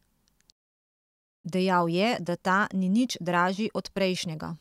Dejal je, da ta ni nič dražji od prejšnjega.